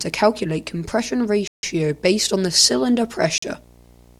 to calculate compression ratio based on cylinder pressure.